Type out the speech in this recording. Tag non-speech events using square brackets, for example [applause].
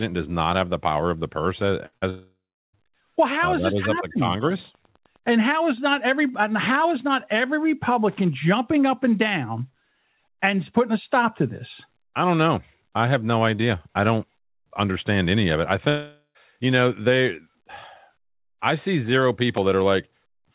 does not have the power of the purse, as, as Well, how uh, is uh, this happening? Congress. And how is not every and how is not every Republican jumping up and down and putting a stop to this? I don't know. I have no idea. I don't understand any of it. I think, you know, they [sighs] I see zero people that are like,